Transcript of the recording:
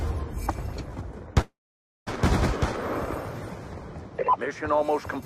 Mission almost